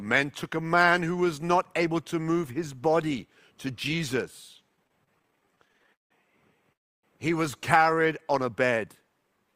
men took a man who was not able to move his body to Jesus. He was carried on a bed.